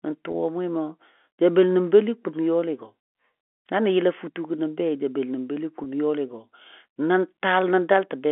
nə tuwa mwemo ja bəl nəm bəli kum yɔligo. Na nə yəla futugɔ nən bei ja bəl nəm bəli kum yɔligo. Nən taal nən dalto